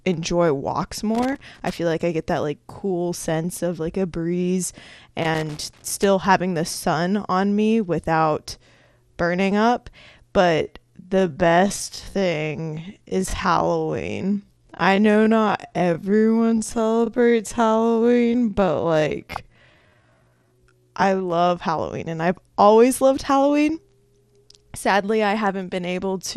enjoy walks more. I feel like I get that like cool sense of like a breeze and still having the sun on me without burning up. But the best thing is Halloween. I know not everyone celebrates Halloween, but like I love Halloween and I've always loved Halloween. Sadly, I haven't been able